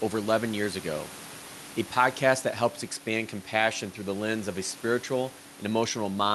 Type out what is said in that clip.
over 11 years ago, a podcast that helps expand compassion through the lens of a spiritual and emotional